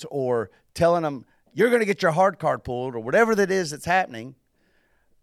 or telling them you're going to get your hard card pulled or whatever that is that's happening,